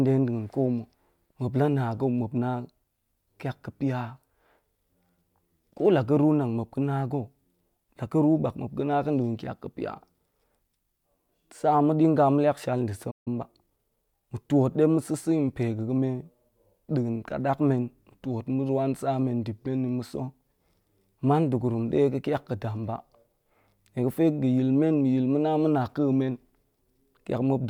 ɗe da̱a̱n ko ma̱, muap la na ga̱, muap na kiak ga̱ pya ko la ga̱ ku nang muap ga̱ na ga̱, la ga̱ ru bak muap ga̱ na ga̱ da̱a̱n kiak ga̱ muap tuot de ma̱ sa̱ sa̱ yi pe ga̱ ga̱me da̱a̱n kaɗa̱k men, tuot ma̱ rwan sa men dip men ni ma̱ sa̱, man degurum ɗe ga̱ kiak ga̱ dam ba. Nie ga̱fe ga̱ yil men, ma̱ yilma̱ na ma̱ naka̱ men kiak muap